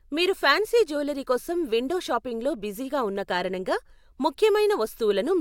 మీరు fancy jewellery కోసం window షాపింగ్లో బిజీగా ఉన్న కారణంగా ముఖ్యమైన వస్తువులను